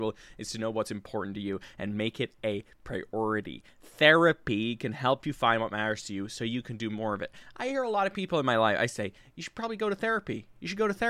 is to know what's important to you and make it a priority. Therapy can help you find what matters to you so you can do more of it. I hear a lot of people in my life, I say, you should probably go to therapy. You should go to